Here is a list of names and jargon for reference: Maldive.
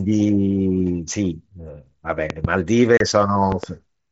Quindi sì, eh, vabbè, le Maldive sono